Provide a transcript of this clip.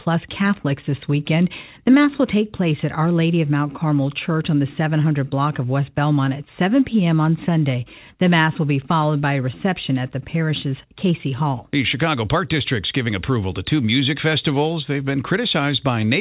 plus Catholics this weekend. The mass will take place at Our Lady of Mount Carmel Church on the 700 block of West Belmont at 7 p.m. on Sunday. The mass will be followed by a reception at the parish's Casey Hall. The Chicago Park District's giving approval to two music festivals. They've been criticized by